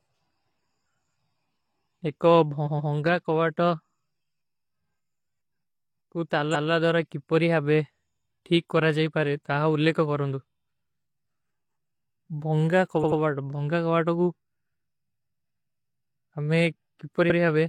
ଏକ ଭୌଂଗା କଵାଟ କୋ ତାଲା ଦୋରା କିପପରୀ ହାବେ ଠୀକ କରା ଜାଈ ପାରେ, ତହାଂ ଉଲ୍ଲେ କୋ କରୂଂଦୁ। ଭୌଂଗା କଵାଟ, ଭୌଂଗା କଵାଟ କୋ ହମେଂ କିପପରୀ ହାବେ